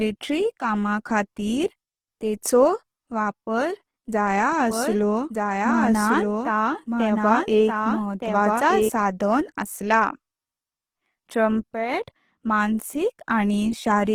मिलिटरी कामा खातीर तेंचो वापर जाये असलो म्य्हून ता तेव्हा एक महत्वाचो साधन असलां। ट्रम्पेट मानसिक आनी शारीरिक